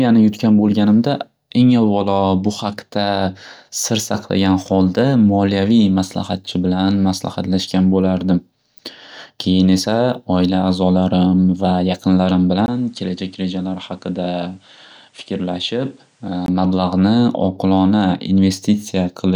yutgan bo'lganimda eng avvalo bu haqda sir saqlagan holda moliyaviy maslahatchi bilan maslahatlashgan bo'lardim. Keyin esa, oila a'zolarim va yaqinlarim bilan kelajak rejalar haqida fikrlashib mablag'ni oqilona investitsiya